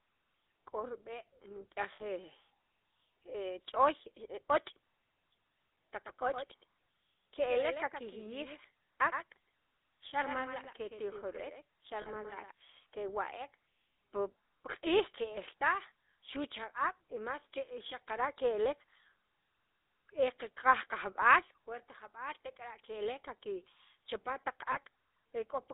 k'o rib'e' nik'yaj ch'ooy och', taq ooch' ke'elek kakjiyij ak' xa' rimal la' keti'ojirb'ek, xa' rimal la' kewa'ek, p pi q'iij ke'el taj xu' chaq'ab' y más xaqara' ke'elek e kiqaj jab'al juert jab'al tek'ara' ke'elk kikchapa' taq ak' kikmin kiib' pi karak k'o pi